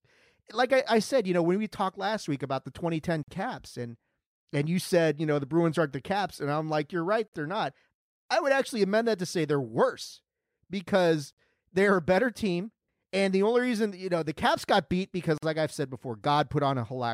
like I, I said, you know, when we talked last week about the 2010 Caps and and you said, you know, the Bruins aren't the Caps, and I'm like, you're right, they're not. I would actually amend that to say they're worse because they're a better team. And the only reason, you know, the Caps got beat because, like I've said before, God put on a Halak